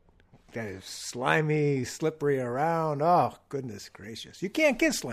That is slimy, slippery around. Oh, goodness gracious. You can't get